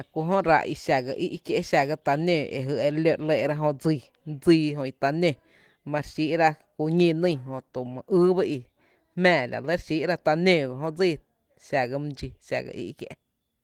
kú jö ráá’ i xa gá íí’ kie’ ta nǿǿ jy e re ló re ‘lɇɇ’ra jö dsii, dsii jö i ta nöö, mare xíí’ra ku ñi nyy jötu my ýý ba i jmⱥⱥ la re lé re xíí’ra ta nǿǿ ba jö dsíí xa ga my dxí, xa ga í’ kié’.